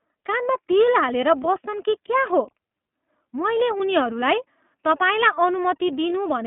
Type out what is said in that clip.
कानमा तेल हालेर बस्छन् कि क्या हो? मैले उनीहरूलाई तपाईँलाई अनुमति दिनु